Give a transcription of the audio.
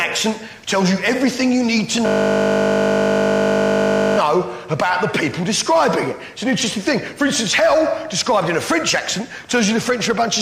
accent, tells you everything you need to know about the people describing it. It's an interesting thing. For instance, hell, described in a French accent, tells you the French are a bunch of